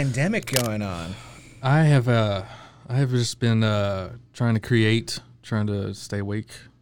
pandemic going on. I have uh, I have just been uh, trying to create, trying to stay awake,